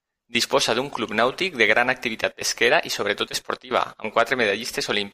Disposa d'un club nàutic de gran activitat pesquera i sobretot esportiva, amb quatre medallistes